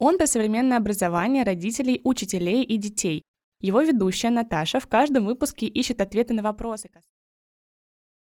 Он про современное образование родителей, учителей и детей. Его ведущая Наташа в каждом выпуске ищет ответы на вопросы, касаемые сегодняшнего